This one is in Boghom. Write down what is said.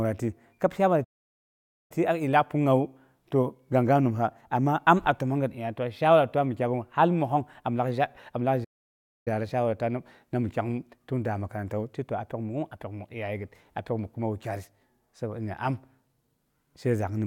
ati, kab shawara gu tin a min lagak pungnungngawu kang ga nimsa, ama am a təmongngət shawara gwa mi tak'u har messong am lak zha an lak zhall mi shawara ti nim tunda apyok muk'umu, apyok muk wukyaiyət apyok iyayegət apyou muk wukyait nya am sai zaaa'ung ni